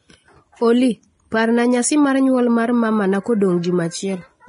Olly, parna nyasi mar nyuol mar mamanakodong' juma achiel